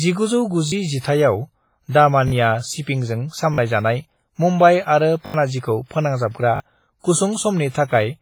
1990 जिथाइआव दामानिया शिपिंजों सामलायजानाय मुम्बाई आरो पाणाजीखौ फोनांजाबग्रा गुसुं समनि थाखाय